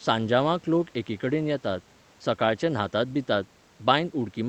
साजांवांक लोक एकेकडेन येतात, सकाळचे न्हातात बितात, बांयंत उडकी